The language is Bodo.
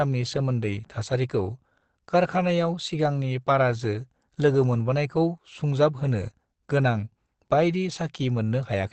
बेरामनि सोमोन्दै थासारि​खौ कारखानायाव सिगांनि पाराजो लोगो मोनबोनायखौ सुंजाबहोनो गोनां बायदि साखी मोन्नो